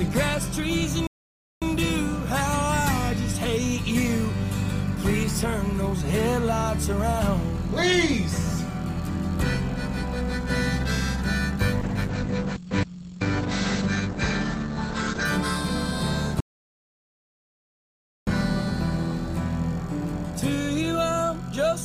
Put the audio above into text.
The grass, trees, and dew, how I just hate you. Please turn those headlights around. Please!